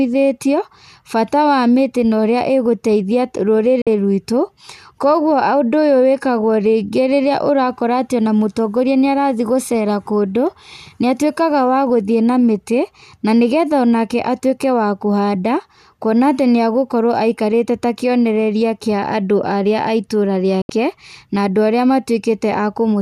athomithĩtio bata wa mĩtĩ na ũrĩa ĩgũteithia rũrĩrĩ ruitũ. Koguo ũndũ ũyũ wĩkagwo rĩngĩ rĩrĩa ũrakora atĩ ona mũtongoria nĩ arathiĩgũcera kũndũ, nĩ atuĩkaga wa gũthiĩ na mĩtĩ na nĩ getha onake atuĩke wa kũhanda. Kuona atĩ nĩ egũkorwo aikarĩte ta kĩega kĩa andũ arĩa a itũra rĩake na andũ arĩa matuĩkĩte